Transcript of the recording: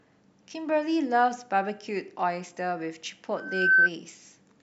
Kimberly loves Barbecued Oyster with Chipotle Glaze